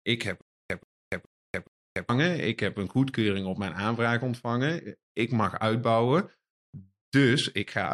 ik heb ontvangen, ik heb een goedkeuring op mijn aanvraag ontvangen, ik mag uitbouwen, dus ik ga